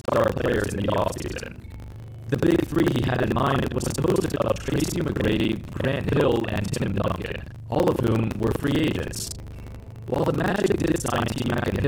star players in the offseason. The Big Three he had in mind was supposed to of Tracy McGrady, Grant Hill, and Tim Duncan, all of whom were free agents. While the Magic did sign T-Mac and